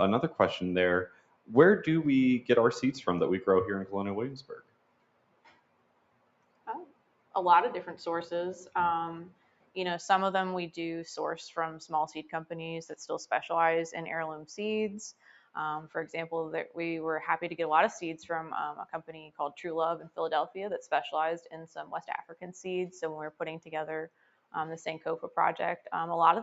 another question there. Where do we get our seeds from that we grow here in Colonial Williamsburg? Uh, a lot of different sources. Um, you know, some of them we do source from small seed companies that still specialize in heirloom seeds. Um, for example, that we were happy to get a lot of seeds from um, a company called Truelove in Philadelphia that specialized in some West African seeds. So when we were putting together um, the Sankofa project, um, a lot of